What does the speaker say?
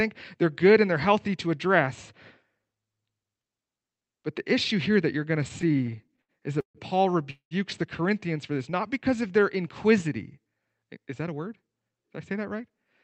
think they're good and they're healthy to address. But the issue here that you're going to see is that Paul rebukes the Corinthians for this, not because of their inquisity. Is that a word? Did I say that right?